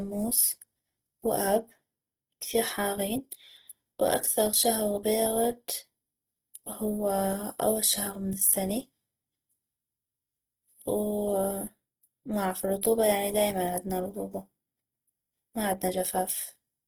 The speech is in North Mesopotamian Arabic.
تموز واب كثيغ حاغين واكثغ شهغ بيغد هو اول شهغ من السني ومعغف الرطوبة يعني دايما عدنا رطوبة ما عدنا جفاف